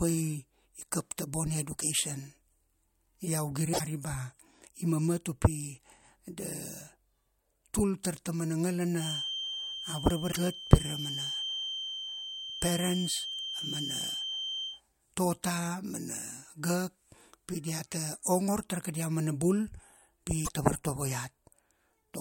pa i kap ta bona education. Iau gire dari ba i mamat u pi da tul tar ta mana ngala na varavaragat pire ra mana parents, a mana tota, mana gak, pi dia ta ongor ta ra ka dia mana bul, pi ta vartovo iat.